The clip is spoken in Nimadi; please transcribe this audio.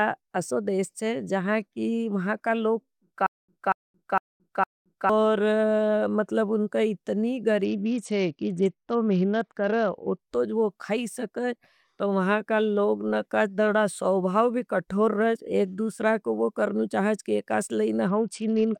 असो देश चे, जहांकि महाका लोग और मतलब उनका इतनी गरीबी चे, कि जित्तो महिनत करें उत्तो जी वो खाई सकें। तो महाका लोगन का दर्डा सवभाव भी कठोर रहें। एक दूसरा को वो करना चाहते हैं, कि एक आस लेना हूँ ची निन